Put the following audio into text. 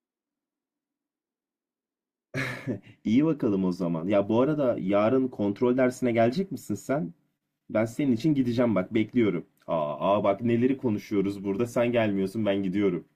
İyi bakalım o zaman. Ya bu arada yarın kontrol dersine gelecek misin sen? Ben senin için gideceğim bak bekliyorum. Aa, aa bak neleri konuşuyoruz burada sen gelmiyorsun ben gidiyorum.